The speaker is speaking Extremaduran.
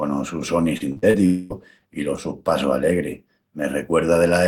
conos sus sonis sintéticus i los sus passus alegris. Me recuerda dela